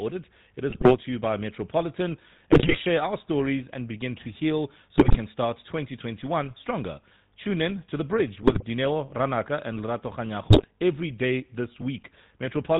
Audit. It is brought to you by Metropolitan as we share our stories and begin to heal so we can start 2021 stronger. Tune in to The Bridge with Dineo Ranaka and Lerato Kganyago every day this week. Metropolitan,